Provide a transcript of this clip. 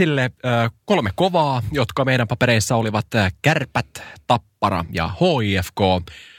esille kolme kovaa, jotka meidän papereissa olivat Kärpät, Tappara ja HIFK.